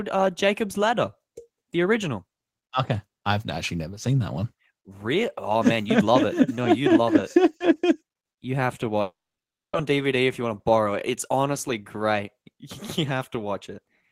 uh, Jacob's Ladder, the original. Okay, I've actually never seen that one. Real? Oh man, you'd love it. No, you'd love it. You have to watch on DVD if you want to borrow it. It's honestly great. you have to watch it.